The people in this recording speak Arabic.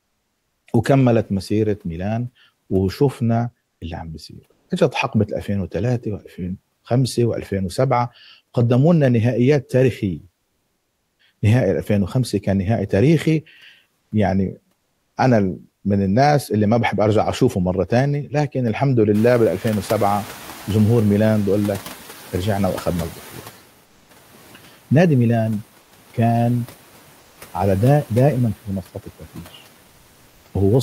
وكملت مسيرة ميلان وشفنا اللي عم بيصير اجت حقبة 2003 و2005 و2007 وقدموا لنا نهائيات تاريخية نهائي 2005 كان نهائي تاريخي يعني أنا من الناس اللي ما بحب أرجع أشوفه مرة تانية لكن الحمد لله بال 2007 جمهور ميلان بقول لك رجعنا وأخذنا البطولة نادي ميلان كان على دا دائما في منصات التتويج هو